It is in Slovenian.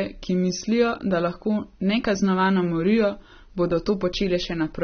ki mislijo, da lahko nekaznovano morijo, bodo to počele še